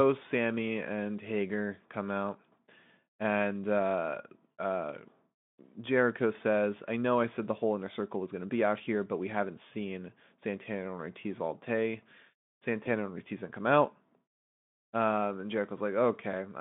Sammy, and Hager come out, and uh, uh, Jericho says, "I know I said the whole inner circle was going to be out here, but we haven't seen Santana and Ortiz all day. Santana and Ortiz didn't come out, um, and Jericho's like, "Okay,